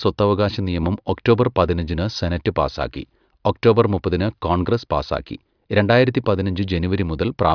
സ്വത്തവകാശ നിയമം ഒക്ടോബർ പതിനഞ്ചിന് സെനറ്റ് പാസാക്കി, ഒക്ടോബർ മുപ്പതിന് കോൺഗ്രസ് പാസാക്കി, രണ്ടായിരത്തി പതിനഞ്ച് ജനുവരി മുതൽ